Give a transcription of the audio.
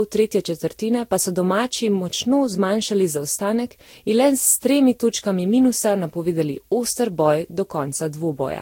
tretje četrtine pa so domači močno zmanjšali zaostanek in z le tremi točkami minusa napovedali oster boj do konca dvoboja.